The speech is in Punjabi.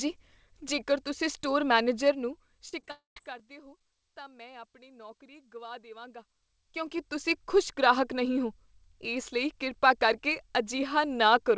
ਜੀ, ਜੇਕਰ ਤੁਸੀਂ ਸਟੋਰ ਮੈਨੇਜਰ ਨੂੰ ਸ਼ਿਕਾਇਤ ਕਰਦੇ ਹੋ, ਤਾਂ ਮੈਂ ਆਪਣੀ ਨੌਕਰੀ ਗੁਆ ਦੇ ਵਾਂਗਾ ਕਿਉਂਕਿ ਤੁਸੀਂ ਖੁਸ਼ ਗ੍ਰਾਹਕ ਨਹੀਂ ਹੋ, ਇਸ ਲਈ ਕਿਰਪਾ ਕਰਕੇ ਅਜਿਹਾ ਨਾ ਕਰੋ